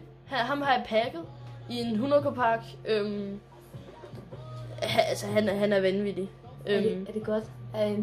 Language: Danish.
ham har jeg pakket i en 100 pakke. Øhm, altså, han, han er vanvittig. Øhm, er, det, er det godt? Er en,